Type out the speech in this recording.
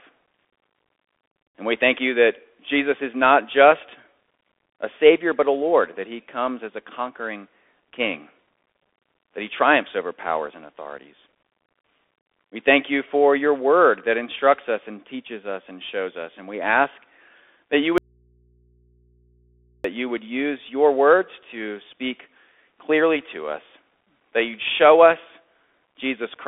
And we thank you that Jesus is not just a Savior, but a Lord, that He comes as a conquering King, that He triumphs over powers and authorities. We thank you for your word that instructs us and teaches us and shows us. And we ask that you would that you would use your words to speak clearly to us that you'd show us Jesus